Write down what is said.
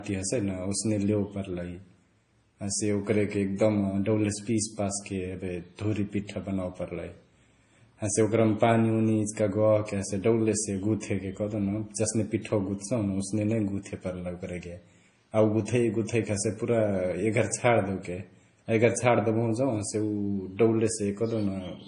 माटी हसै न ओसने लेवे परलई । हसे ओकरके एकदम डौलेसे पिसपासके एबे धुरी पिठा बनावे परलई । हसे ओकरमा पानीओनी इचिका गहके हसे डौलेसे गुथेके कहदेउन जसने पिठवा गुथसहु न ओसने नै गुथे परलई ओकरके । अ उ गुथैगुथैक हसे पुरा एघर छाड देओके एघरी छाड देबहु जौं हसे उ डौलेसे कहदेउन